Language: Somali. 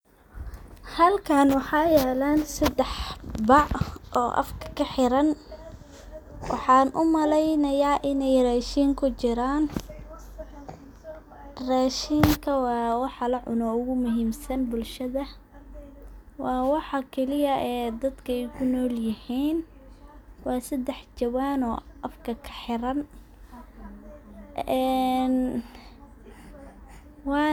Halkan waxa yelaan sedex bac oo afka kahiran. Waxan u maleynaaya iney rashin kujiran. Rashinka waa waxa lacuna ugu muhimsan bulshada .Waa waxa kaliya dadka ku nolyihin waa sedex jawaan oo afka kahiran waana